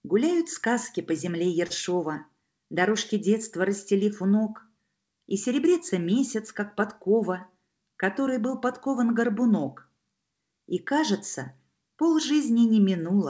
Гуляют сказки по земле Ершова, Дорожки детства расстелив у ног, И серебрится месяц, как подкова, Который был подкован горбунок. И кажется, Пол жизни не минуло,